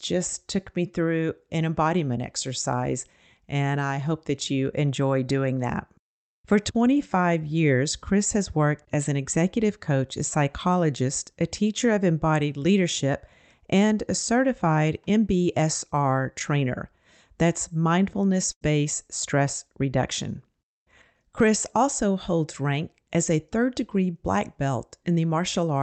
just took me through an embodiment exercise, and I hope that you enjoy doing that. For 25 years, Chris has worked as an executive coach, a psychologist, a teacher of embodied leadership, and a certified MBSR trainer. That's mindfulness based stress reduction. Chris also holds rank as a third degree black belt in the martial